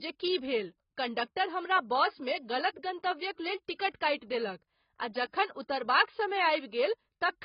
जे की भेल! कंडक्टर हमरा बसमे गलत गंतव्यक लेल टिकट काइट देलक , आ जखन उतरबाक समय आबि गेल, तखन